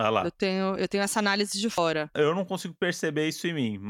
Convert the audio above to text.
Ah lá. Eu tenho, eu tenho essa análise de fora. Eu não consigo perceber isso em mim,